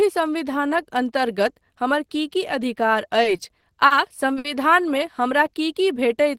संविधानक अन्तर्गत हमर की की अधिकार अछि आ संविधानमे हमरा की की भेटैत